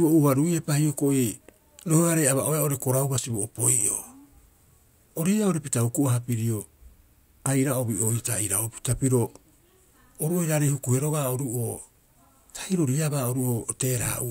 hisuo'uuha ruiepa hioko'i rohearei aba'oeaa oo'ore korau basi bo opoi'oo. Ori ii'aa oo'ore pita huku'aha pirio aira'obi oitaa iraupita piro oru oiraarei hukuhe roga'a oru oo tahiroriaba oru oo, o teera'a'uopa.